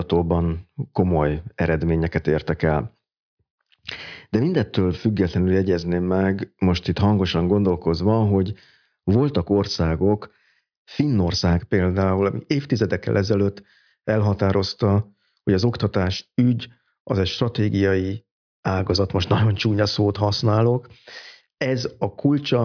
mutatóban komoly eredményeket értek el. De mindettől függetlenül jegyezném meg, most itt hangosan gondolkozva, hogy voltak országok, Finnország például, ami évtizedekkel ezelőtt elhatározta, hogy az oktatás ügy az egy stratégiai ágazat, most nagyon csúnya szót használok. Ez a kulcsa,